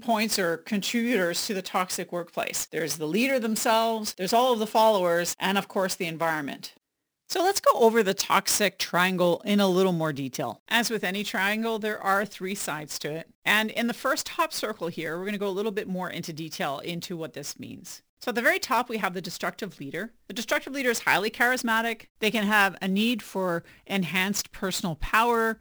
points or contributors to the toxic workplace there's the leader themselves, there's all of the followers, and of course, the environment. So let's go over the toxic triangle in a little more detail. As with any triangle, there are three sides to it. And in the first top circle here, we're going to go a little bit more into detail into what this means. So at the very top, we have the destructive leader. The destructive leader is highly charismatic. They can have a need for enhanced personal power,